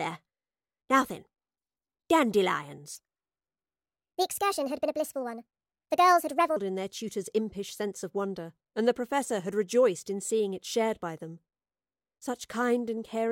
there. Now then, dandelions. The excursion had been a blissful one. The girls had revelled in their tutor's impish sense of wonder, and the Professor had rejoiced in seeing it shared by them. Such kind and caring